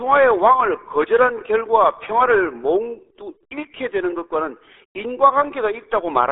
평화의 왕을 거절한 결과 평화를 몽두 잃게 되는 것과는 인과관계가 있다고 말하지